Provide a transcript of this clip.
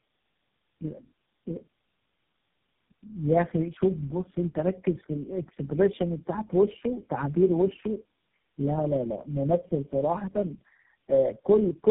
لا يا اخي شوف بص انت ركز في الاكسبريشن بتاعت وشه تعابير وشه لا لا لا ممثل صراحة آه، كل